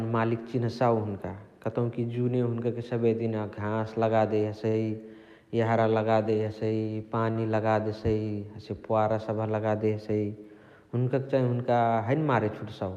मालिक चिन्हसाउ हुनुका । कतउकी जुन हुनुका के सबेदिन घास लगा देइ हसइ यहाँरा लगादेइ हसइ, पानी लगा देसइ । हसे प्वारा सबह लगा देसइ । हुनुका के चाही हुन्का हैने मारे छुतसाउ